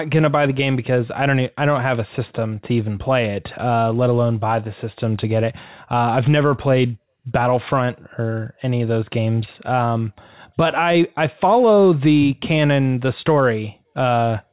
gonna buy the game because I don't I don't have a system to even play it, uh, let alone buy the system to get it. Uh, I've never played Battlefront or any of those games, um, but I I follow the canon, the story uh,